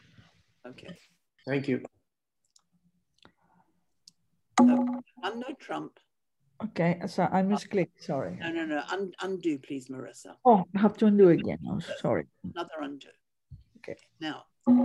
Okay. Thank you. Oh, undo Trump. Okay, so I misclicked, sorry. No, no, no, Un undo, please, Marissa. Oh, I have to undo again, oh, sorry. Another undo. Okay. Now,